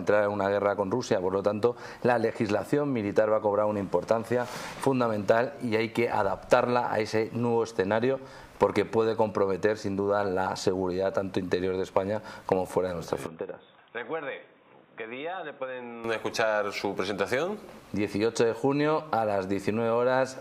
entrar en una guerra con Rusia. Por lo tanto, la legislación militar va a cobrar una importancia fundamental y hay que adaptarla a ese nuevo escenario porque puede comprometer sin duda la seguridad tanto interior de España como fuera de nuestras fronteras. Recuerde, ¿Qué día le pueden escuchar su presentación? 18 de junio a las 19 horas